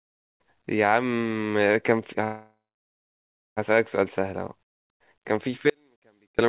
يا عم آه، كان في... هسألك سؤال سهل اهو كان في فيلم بيتكلم